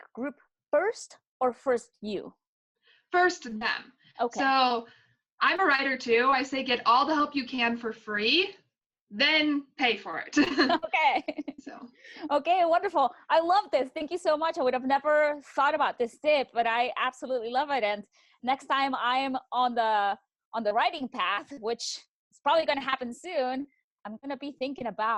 group first or first you? First them. Okay. So I'm a writer too. I say get all the help you can for free then pay for it. okay. So. Okay, wonderful. I love this. Thank you so much. I would have never thought about this tip, but I absolutely love it. And next time I'm on the on the writing path, which is probably going to happen soon, I'm going to be thinking about